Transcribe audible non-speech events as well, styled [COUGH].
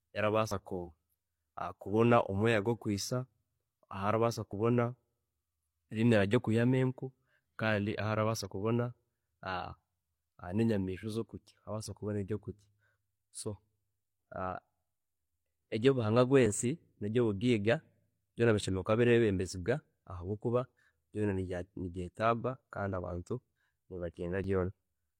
eyi arabaasa kubona omwiika gwokwiisa, ahu arabaasa kugubona, ahu areiha ebyokurya nenku kandi ahu arabaasa kubona nenyamiishwa ezokurya abaase kubona ebyokurya, so [HESITATION] ebyobuhangwa bwensi nebyobugaiga byona bishemereire kuba birebembezibwa ahabwokuba byoona nibyetagwa kandi abantu nibabyenda byoona